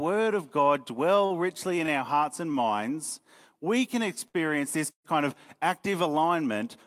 Word of God dwell richly in our hearts and minds, we can experience this kind of active alignment